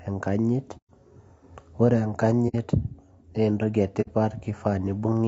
enkanyit ore enkanyit naa entoki etipat kifaa nibung'i